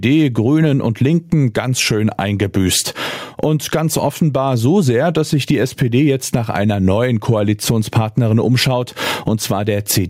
Grünen und Linken ganz schön eingebüßt. Und ganz offenbar so sehr, dass sich die SPD jetzt nach einer neuen Koalitionspartnerin umschaut, und zwar der